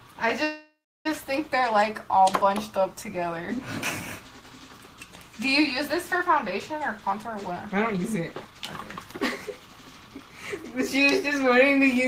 I just think they're like all bunched up together. do you use this for foundation or contour? What? I don't use it. she was just wanting to use